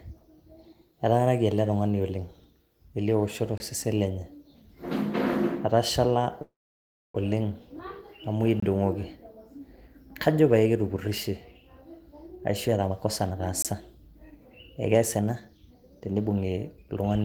etaaraki ele tung'ani oleng' elio woshot to sesen lenye. Etashala oleng' amu keidong'oki, kajo pae ketupurishe ashe eeta makosa nataasa. Ee keasa ena tenibung'i oltung'ani